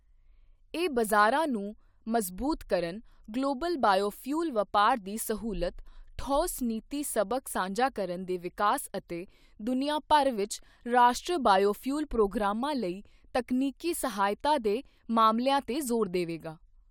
ਇਹ ਬਜ਼ਾਰਾਂ ਨੂੰ ਮਜ਼ਬੂਤ ਕਰਨ, ਗਲੋਬਲ ਬਾਇਓਫਿਊਲ ਵਪਾਰ ਦੀ ਸਹੂਲਤ, ਠੋਸ ਨੀਤੀ ਸਬਕ ਸਾਂਝਾ ਕਰਨ ਦੇ ਵਿਕਾਸ ਅਤੇ ਦੁਨੀਆ ਭਰ ਵਿੱਚ ਰਾਸ਼ਟਰੀ ਬਾਇਓਫਿਊਲ ਪ੍ਰੋਗਰਾਮਾਂ ਲਈ ਤਕਨੀਕੀ ਸਹਾਇਤਾ ਦੇ ਮਾਮਲਿਆਂ ਤੇ ਜ਼ੋਰ ਦੇਵੇਗਾ।